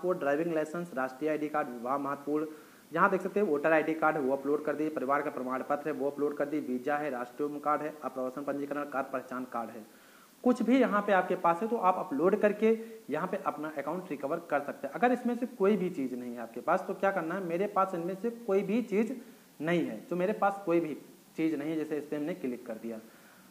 driving licence राष्ट्रीय ID card विवाह महत्वपूर्ण यहाँ देख सकते हैं वोटर आईडी कार्ड है वो अपलोड कर दिए परिवार का प्रमाण पत्र है वो अपलोड कर दिए वीजा है राष्ट्रीय कार्ड है अप्रवासन पंजीकरण कार्ड पहचान कार्ड है कुछ भी यहाँ पे आपके पास है तो आप अपलोड करके यहाँ पे अपना अकाउंट रिकवर कर सकते हैं अगर इसमें से कोई भी चीज़ नहीं है आपके पास तो क्या करना है मेरे पास इनमें से कोई भी चीज़ नहीं है तो मेरे पास कोई भी चीज़ नहीं है जैसे इस पर हमने क्लिक कर दिया